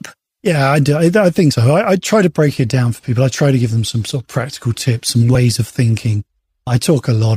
Yeah, I do. I, think so. I, I try to break it down for people. I try to give them some sort of practical tips some ways of thinking. I talk a lot